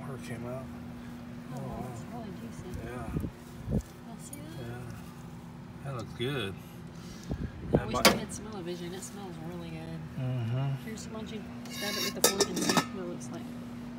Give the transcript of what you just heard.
water came out. Oh, oh wow. really juicy. Yeah. Yeah. That looks good. I wish I had smell of vision It smells really good. Mm-hmm. Here's some don't stab it with the fork and see what it looks like.